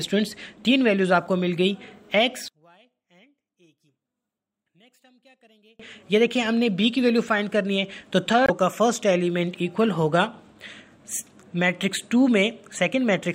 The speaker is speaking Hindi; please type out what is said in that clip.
स्टूडेंट्स तीन वैल्यूज़ आपको मिल गई एक्स वाई एंड ए की नेक्स्ट हम क्या करेंगे ये देखिए हमने बी की वैल्यू फाइंड करनी है तो थर्ड का फर्स्ट एलिमेंट इक्वल होगा मैट्रिक्स टू में सेकेंड मैट्रिक्स